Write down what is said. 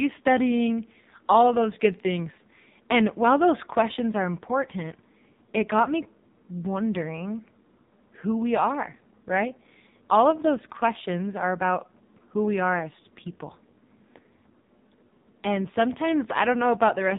you studying? All those good things. And while those questions are important, it got me wondering who we are, right? All of those questions are about who we are as people. And sometimes, I don't know about the rest